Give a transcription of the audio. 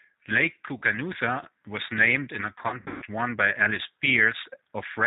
Lake Koocanusa was named in a contest won by Alice Beers of